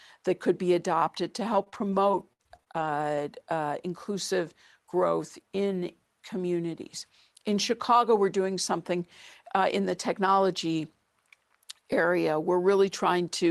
that could be adopted to help promote uh, uh, inclusive growth in communities. In Chicago, we're doing something uh, in the technology area. We're really trying to,